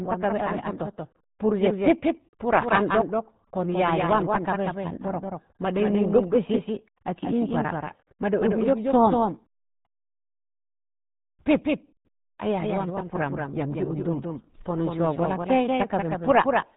waam da kabaịn ɗọtọ pu̱r jẹ pịp pụra an dok pọn yaj wam da kabaị an dọrọk mọɗaṇyị mụm ɗọk tịsị a kị ịnj para mọdaṇị ọbịm ɗọk tọm pịp a yaj wam da pụram yam gị ọndọm pọnọn n sọọbgọ la kẹyị ta kaban pụra